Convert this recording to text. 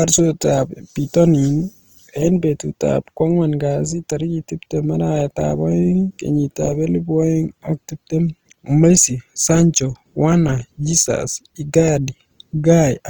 kotiorsetab bitonin eng betutab kwang'wan kasi tarik tiptem, arawetab oeng, kenyitab elebu oeng ak tiptem:Messi ,Sancho, Werner, Jesus, Icardi, Kai